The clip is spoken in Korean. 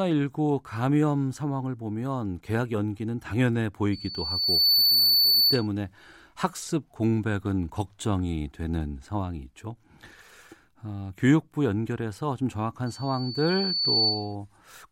코로나19 감염 상황을 보면 계약 연기는 당연해 보이기도 하고 하지만 또 이 때문에 학습 공백은 걱정이 되는 상황이 있죠. 어, 교육부 연결해서 좀 정확한 상황들 또